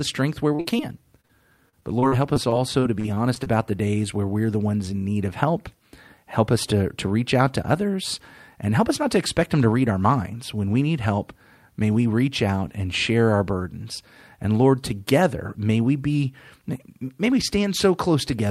strength where we can. But Lord, help us also to be honest about the days where we're the ones in need of help. Help us to, to reach out to others and help us not to expect them to read our minds. When we need help, may we reach out and share our burdens. And Lord, together, may we be, may we stand so close together